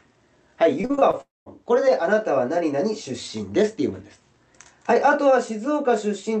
はい、you are これであなたは何々出身ですっていうんです。はい、あとは静岡出身って